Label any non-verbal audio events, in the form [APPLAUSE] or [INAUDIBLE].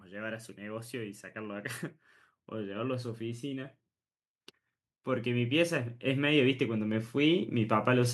llevar a su negocio y sacarlo de acá, [LAUGHS] o llevarlo a su oficina, porque mi pieza es, es medio, viste, cuando me fui, mi papá lo